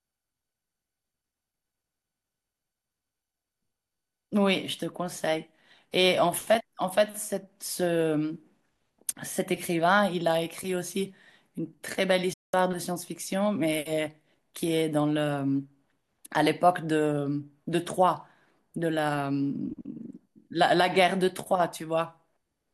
Oui, je te conseille. Et en fait, en fait, cette- ce- cet écrivain, il a écrit aussi une très belle histoire de science-fiction, mais qui est dans le, à l'époque de, de Troie, de la, la, la guerre de Troie, tu vois.